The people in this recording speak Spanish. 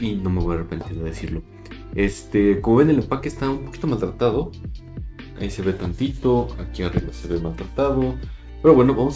y no me voy a arrepentir de decirlo. Este, como ven, el empaque está un poquito maltratado. Ahí se ve tantito, aquí arriba se ve maltratado. Pero bueno, vamos